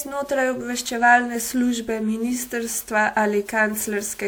znotraj obveščevalne službe, ministrstva ali kanclerskega